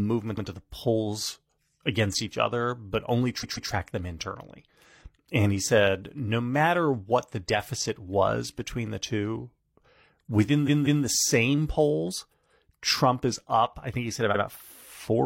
movement of the polls against each other but only track them internally and he said, no matter what the deficit was between the two, within the same polls, Trump is up. I think he said about four